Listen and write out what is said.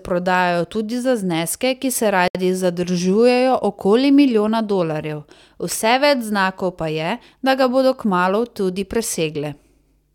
prodajajo tudi za zneske, ki se radi zadržujejo okoli milijona dolarjev, vse več znakov pa je, da ga bodo kmalu tudi presegle.